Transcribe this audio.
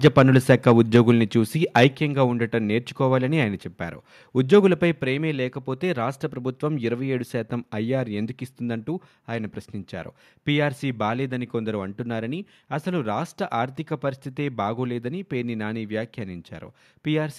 పన్నుల శాఖ ఉద్యోగుల్ని చూసి ఐక్యంగా ఉండటం నేర్చుకోవాలని ఆయన చెప్పారు ఉద్యోగులపై ప్రేమే లేకపోతే రాష్ట్ర ప్రభుత్వం ఇరవై ఏడు శాతం ఐఆర్ ఎందుకిస్తుందంటూ ఆయన ప్రశ్నించారు పీఆర్సీ బాలేదని కొందరు అంటున్నారని అసలు రాష్ట్ర ఆర్థిక పరిస్థితే బాగోలేదని పేర్ని నాని వ్యాఖ్యానించారు పీఆర్సీ